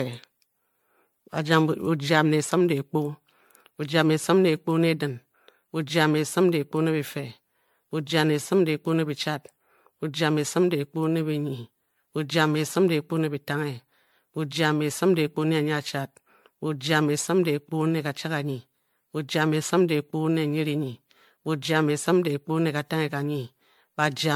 esim diikpu bujam esim diikpu ne din, bujam esim diikpu ne efee, bujam esim diikpu ne echat, bujam esim diikpu ne enyii, biyam esim diikpu ne etange, bujam esim diikpu ne nyachat, biyam esim diikpu ne ka chat kanyii buyam esim diikpu ne nyinyinyi, bujam esim diikpu ne katange kanyii bajam